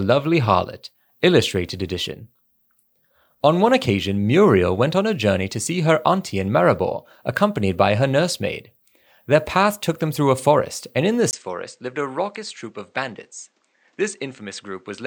Lovely Harlot, Illustrated Edition. On one occasion, Muriel went on a journey to see her auntie in Maribor, accompanied by her nursemaid. Their path took them through a forest, and in this forest lived a raucous troop of bandits. This infamous group was